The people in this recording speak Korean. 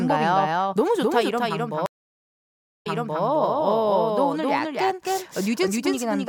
방법인가요? 너무 좋다 이런 방법. 어, 너 오늘 약간 뉴진스 분위기 난다.